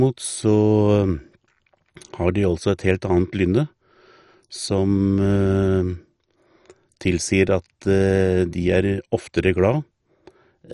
så har de altså et helt annet lynne, som tilsier at de er oftere glad